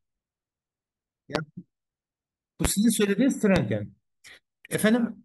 Ya bu sizin söylediğiniz trend yani. Efendim?